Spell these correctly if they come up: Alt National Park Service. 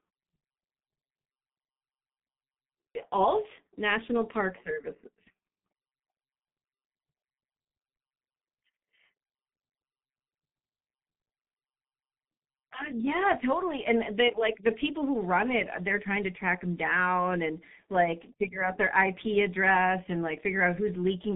Alt National Park Services. Uh, yeah, totally. And the like the people who run it, uh, they're trying to track them down and like figure out their IP address and like figure out who's leaking